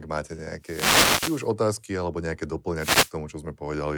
máte nejaké či už otázky alebo nejaké doplňačky k tomu, čo sme povedali,